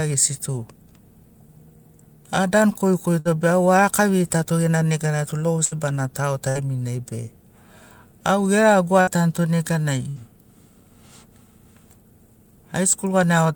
gesi tu adan korikorito be au araka vegitato neganai logosi bana tao taiminai be au geregau atanto neganai hai skul gana aeagoto